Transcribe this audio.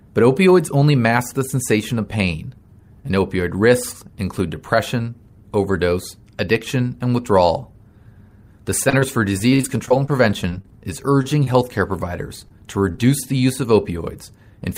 But opioids only mask the sensation of pain, and opioid risks include depression, overdose, addiction, and withdrawal. The Centers for Disease Control and Prevention is urging healthcare providers to reduce the use of opioids in